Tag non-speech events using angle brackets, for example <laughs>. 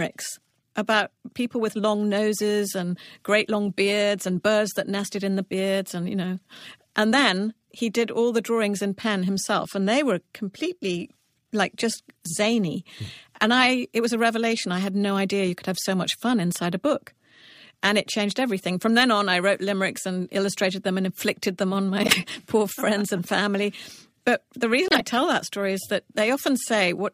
limericks about people with long noses and great long beards and birds that nested in the beards and, you know. And then he did all the drawings in pen himself, and they were completely like just zany. Hmm. And I, it was a revelation. I had no idea you could have so much fun inside a book. And it changed everything. From then on, I wrote limericks and illustrated them and inflicted them on my <laughs> poor friends and family. But the reason I tell that story is that they often say